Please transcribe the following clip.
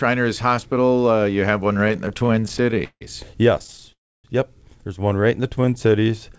Shriners Hospital. Uh, you have one right in the Twin Cities. Yes. Yep. There's one right in the Twin Cities,